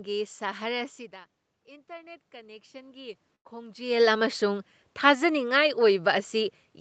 ꯁꯍꯔ ꯑꯁꯤꯗ ꯏꯟꯇꯔꯅꯦꯠ ꯀꯅꯦꯛꯁꯟꯒꯤ ꯈꯣꯡꯖꯦꯜ ꯑꯃꯁꯨꯡ ꯊꯥꯖꯅꯤꯡꯉꯥꯏ ꯑꯣꯏꯕ ꯑꯁꯤ